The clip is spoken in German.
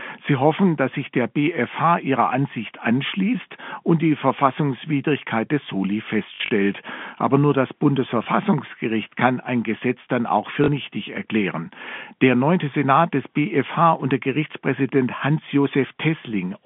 Sie hoffen, dass sich der BfH ihrer Ansicht anschließt und die Verfassungswidrigkeit des Soli feststellt. Aber nur das Bundesverfassungsgericht kann ein Gesetz dann auch für nichtig erklären. Der neunte Senat des BfH unter Gerichtspräsident Hans-Josef Tessling